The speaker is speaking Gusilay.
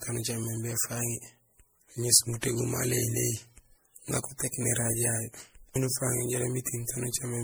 taan ucaméén mé imbi éfaŋi, nuŋéés mutégum ma léhiléhi nak utéék naraaj yayu miin ufaaŋ yo jaraam étiiŋ taan ucaméén